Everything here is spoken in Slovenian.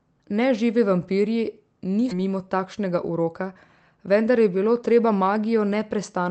Neživi vampirji niso mimo takšnega uroka, vendar je bilo treba magijo neprestano